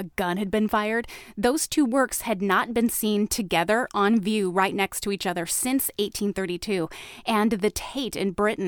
a gun had been fired. Those two works had not been seen together on view right next to each other since 1832. And the Tate in Britain